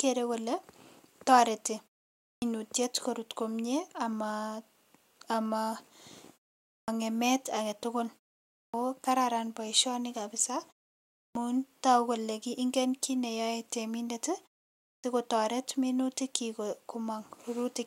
kere kole toreti minutiet korut komie amangem agetugul. Ako gararan poishoni kabisa amun togu kole ngen kit neyoei temindet.